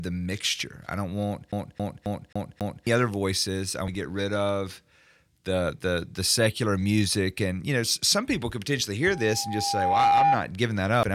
the mixture. I don't want other voices. I want rid of the the the secular music and you know some people could potentially hear this and just say well I'm not giving that and I